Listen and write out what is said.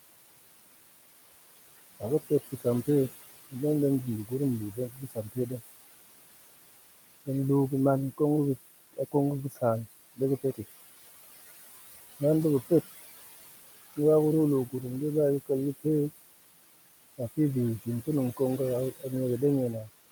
la ga̱ pet ga̱sam pe ga̱ lu kong lu kong ga̱ ga̱ saan dega̱ peti man ga̱ga̱ pet ga̱ waru lu gurum de ba ga̱ ƙal ga̱pe ma̱pin bi shin pa̱na̱ kong ga̱ anie ga̱ demen a